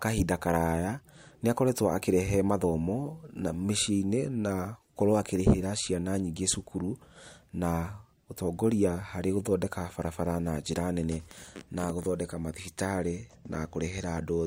kahinda karaya, nĩakoretwo akĩrehe mathomo mĩciĩ-inĩ na gũkorwo akĩrĩhĩra ciana nyingĩ cukuru, na gũtongoria harĩ gũthondeka barabara na njĩra nene na gũthondeka mathibitarĩ na kũrehera andũ